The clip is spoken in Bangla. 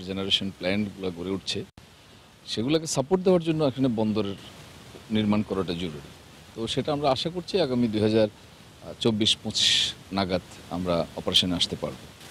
জেনারেশন প্ল্যান্টগুলো গড়ে উঠছে সেগুলোকে সাপোর্ট দেওয়ার জন্য এখানে বন্দরের নির্মাণ করাটা জরুরি তো সেটা আমরা আশা করছি আগামী দুই হাজার চব্বিশ পঁচিশ নাগাদ আমরা অপারেশনে আসতে পারবো